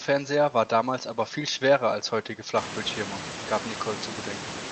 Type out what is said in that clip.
Röhrenfernseher war damals aber viel schwerer als heutige Flachbildschirme", gab Nicole zu bedenken.